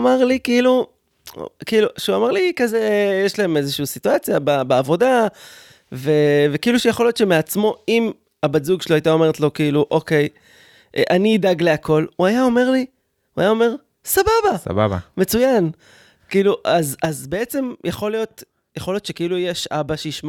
אמר לי כאילו, כאילו, שהוא אמר לי כזה, יש להם איזושהי סיטואציה בעבודה, ו, וכאילו שיכול להיות שמעצמו, אם... הבת זוג שלו הייתה אומרת לו כאילו, אוקיי, אה, אני אדאג להכל, הוא היה אומר לי, הוא היה אומר, סבבה. סבבה. מצוין. כאילו, אז, אז בעצם יכול להיות, יכול להיות שכאילו יש אבא שישמע